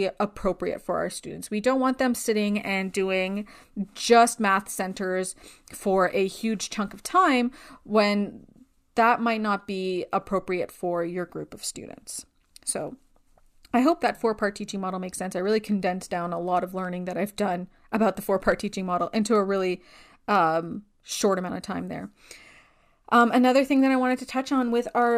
appropriate for our students. We don't want them sitting and doing just math centers for a huge chunk of time when that might not be appropriate for your group of students. So I hope that four part teaching model makes sense. I really condensed down a lot of learning that I've done about the four part teaching model into a really um, short amount of time there. Um, another thing that I wanted to touch on with our